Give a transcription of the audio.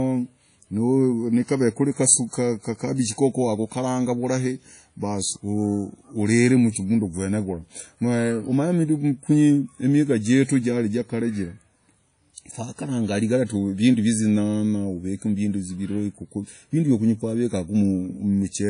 gakebiji. no. wakukarah vurahi. no, ulilil mchel gulah,, umanye kwiri. kal kukarangah vinduu kwalinyanya, kwiri. vikuu. kwaviku, mchelee.